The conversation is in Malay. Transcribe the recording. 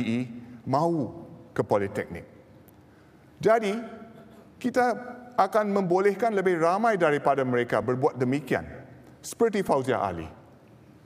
ITE mahu ke politeknik. Jadi, kita akan membolehkan lebih ramai daripada mereka berbuat demikian. Seperti Fauzia Ali.